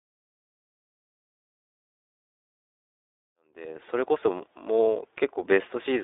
もう40度ぐらい近くいっちゃうんで、それこそもう結構ベストシーズ